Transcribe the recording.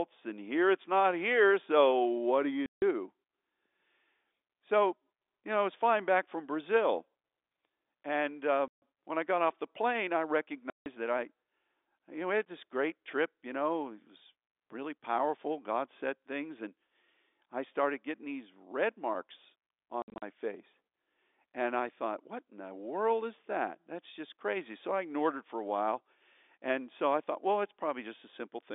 and here it's not here, so what do you do? So, you know, I was flying back from Brazil, and um, when I got off the plane, I recognized that I, you know, we had this great trip, you know, it was really powerful. God said things, and I started getting these red marks on my face. And I thought, what in the world is that? That's just crazy. So I ignored it for a while. And so I thought, well, it's probably just a simple thing.